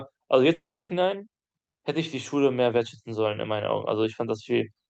also jetzt Nachhinein, hätte ich die Schule mehr wertschätzen sollen, in meinen Augen. Also ich fand das viel,